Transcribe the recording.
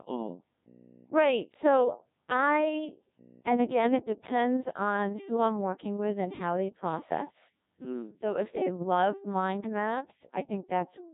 all. Right. So I, and again, it depends on who I'm working with and how they process. Mm. So if they love mind maps, I think that's